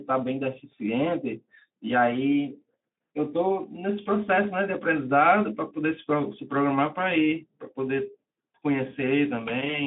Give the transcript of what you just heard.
está bem deficiente, e aí eu estou nesse processo, né, de aprendizado para poder se, pro- se programar para ir, para poder conhecer também,